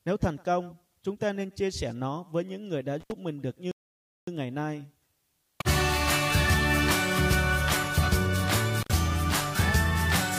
Nếu thành công, chúng ta nên chia sẻ nó với những người đã giúp mình được như ngày nay.